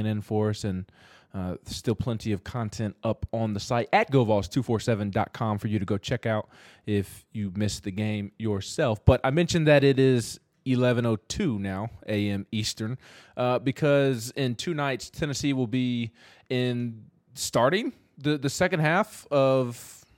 in for us, and uh, still plenty of content up on the site at govols247.com for you to go check out if you missed the game yourself. But I mentioned that it is 11:02 now a.m. Eastern uh, because in two nights Tennessee will be in starting the the second half of